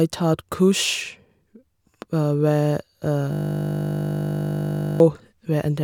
tar et kurs p ved Dragvoll, ved